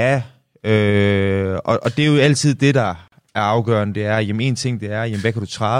Ja, øh, og, og det er jo altid det, der er afgørende. Det er, jamen en ting, det er, jamen hvad kan du træde?